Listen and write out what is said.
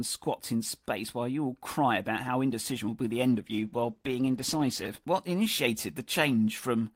squats in space while you all cry about how indecision will be the end of you while being indecisive. What initiated the change from